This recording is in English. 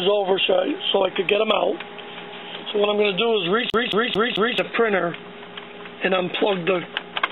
over so I, so I could get them out. So what I'm going to do is reach the printer and unplug the